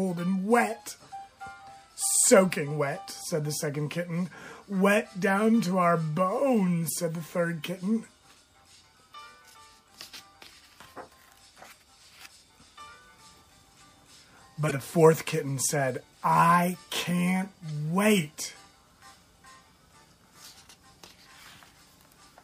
and wet. Soaking wet, said the second kitten. Wet down to our bones, said the third kitten. But the fourth kitten said, I can't wait.